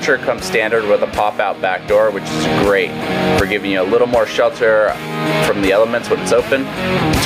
comes standard with a pop-out back door, which is great for giving you a little more shelter from the elements when it's open. It's